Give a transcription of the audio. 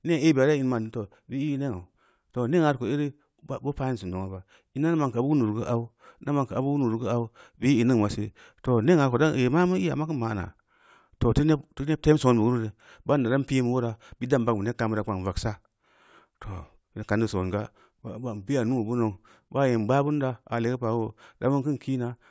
nee ehh beya teu in ma’n neu too bu i-‘ nengnan to nengna reu ko ere bu pan sin zongna reu ba ina neu bu ma’n geu aba ulundu reu geu au, na ma’in geu abu wundu reu geu au, bu i- in ningma see too nee ko teu ban ehh maa mu i-‘ya makeun ma’na too feu neb soon be geu re, ban neu dan pin ba wuure bid dan begu be neb kaam bira kpangna, vagsa to kaam neu singa, amko n gbi-‘a nuu bu noo, ba nyem baa binda aa le-gu paa yoo dam bin keun kiinada